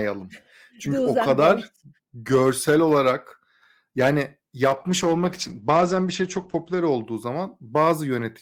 Çünkü o kadar görsel olarak yani yapmış olmak için bazen bir şey çok popüler olduğu zaman bazı yöneticiler